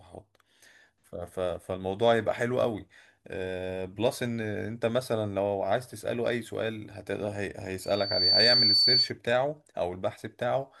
صفحات ف- ف- فالموضوع يبقى حلو قوي آه، بلس ان انت مثلا لو عايز تسأله اي سؤال هتقدر هي- هيسألك عليه هيعمل السيرش بتاعه او البحث بتاعه